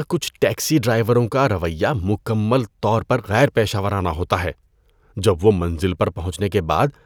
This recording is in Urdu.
کچھ ٹیکسی ڈرائیوروں کا رویہ مکمل طور پر غیر پیشہ ورانہ ہوتا ہے جب وہ منزل پر پہنچنے کے بعد